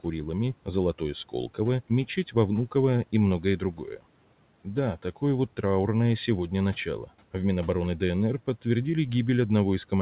Курилами, Золотое Сколково, мечеть во Внуково и многое другое. Да, такое вот траурное сегодня начало. В Минобороны ДНР подтвердили гибель одного из